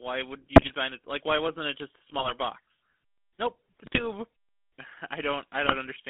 Why would you design it like why wasn't it just a smaller box? Nope, it's a tube. I don't I don't understand.